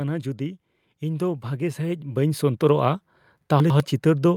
ᱠᱟᱱᱟ ᱡᱩᱫᱤ ᱤᱧ ᱫᱚ ᱵᱷᱟᱜᱮ ᱥᱟᱹᱦᱤᱫ ᱵᱟᱹᱧ ᱥᱚᱱᱛᱚᱨᱚᱜᱼᱟ ᱛᱟᱦᱚᱞᱮ ᱪᱤᱛᱟᱹᱨ ᱫᱚ